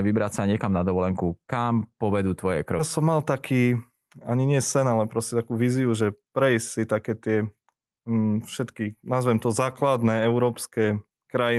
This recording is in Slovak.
vybrať sa niekam na dovolenku. Kam povedú tvoje kroky? som mal taký, ani nie sen, ale proste takú víziu, že prejsť si také tie m, mm, všetky, nazvem to základné európske krajiny,